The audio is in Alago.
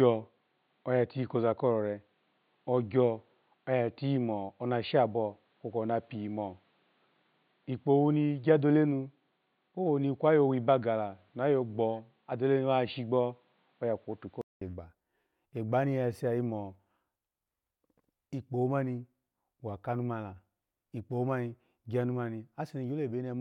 oya tiyi koza ko rore ogye oyatiyi mo ana shabo kokwo ona piyi mo ikpowu ni gya adole nu owe ni kwayo wi baga la ji ayo gbo adole mu wa shigbo oya kwotu ko kyegba egbani ya sayi mo ikpowu mani wa kano mani-la ikpowu mani gyano mani ase no gyolo yebe ni